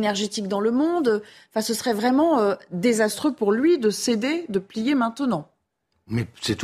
énergétique dans le monde. Enfin, ce serait vraiment désastreux pour lui de céder, de plier maintenant. Mais c'est tout